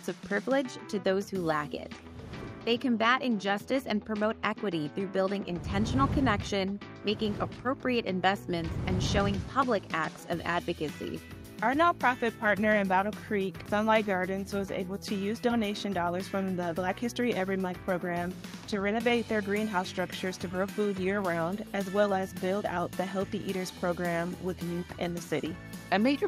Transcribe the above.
of privilege to those who lack it. They combat injustice and promote equity through building intentional connection, making appropriate investments, and showing public acts of advocacy. Our nonprofit partner in Battle Creek, Sunlight Gardens, was able to use donation dollars from the Black History Every Month program to renovate their greenhouse structures to grow food year round, as well as build out the Healthy Eaters program with youth in the city. A major